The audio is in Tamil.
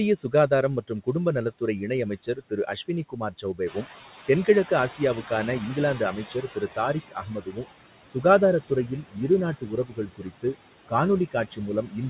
சுகாதாரம் மற்றும் குடும்ப நலத்துறை இணை அமைச்சர் திரு அஷ்வினி குமார் சௌபேவும், தென்கிழக்கு ஆசியாவுக்கான இங்கிலாந்து அமைச்சர் திரு தாரிக் அஹமதும், சுகாதாரத்துறையில் இரு நாட்டு உறவுகள் குறித்து காணொலி காட்சி மூலம் இன்று